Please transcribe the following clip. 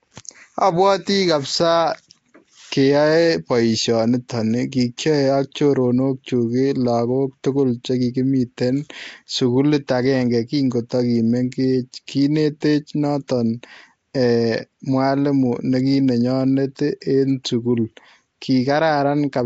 Abwatii kabisa keyae boisioni ii kikiyae ak choronok chuuk en lagook tugul che kikimii sugulita agenge kikotakimengeech kineteech notoon eeh [ mwalimu] neki nenyaneet ii en sugul kikararan